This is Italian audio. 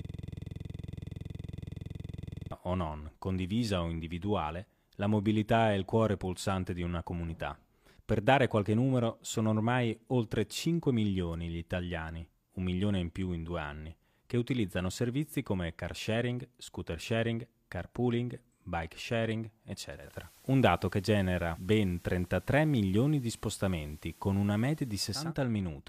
o non, condivisa o individuale, la mobilità è il cuore pulsante di una comunità. Per dare qualche numero, sono ormai oltre 5 milioni gli italiani, un milione in più in due anni, che utilizzano servizi come car sharing, scooter sharing, carpooling bike sharing, eccetera. Un dato che genera ben 33 milioni di spostamenti con una media di 60 al minuto.